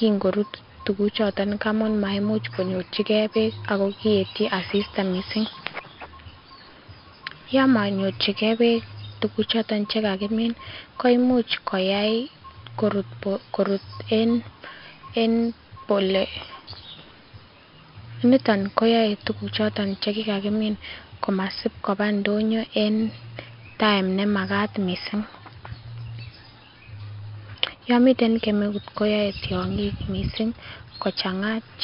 kin korutu tuguk choton amun maimuch konyorchigee beek ako kietyi asista missing yon manyorchigee beek tuguk choton chekakimin koimuch koyai korut en pole pole niton koyoe tuguk choton chekikakimin komasip koba ndonyo en time nemakat missing. Yon miten kemeut koyoe tiong'ik missing kochanga